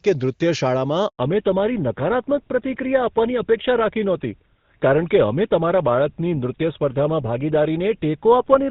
કે, નૃત્ય શાળામાં, અમે તમારી નકારાત્મક પ્રતિક્રિયા આપવાની અપેક્ષા રાખી નહોતી કારણ કે અમે તમારા બાળકની નૃત્ય સ્પર્ધામાં ભાગીદારીને ટેકો આપવાની